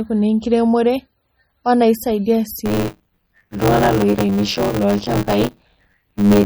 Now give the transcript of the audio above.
kuna enkiremore onaisaidia sii ltung'anak oiremisho lolchambai